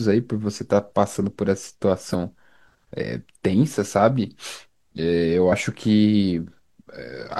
aí por você estar passando por essa situação tensa, sabe? É, eu acho que é,